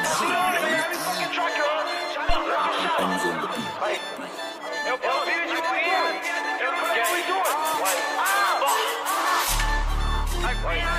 Benz on the beat.